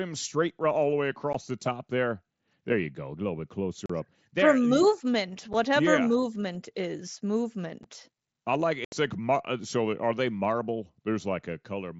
straight all the way across the top there? There you go, a little bit closer up. There, For movement, whatever yeah. movement is, movement. I like it's like mar- uh, so. Are they marble? There's like a color